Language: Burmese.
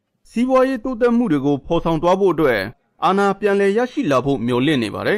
စီးပွားရေးတိုးတက်မှုတွေကိုဖော်ဆောင်သွားဖို့အတွက်အာဏာပြန်လည်ရရှိလာဖို့မျှော်လင့်နေပါတယ်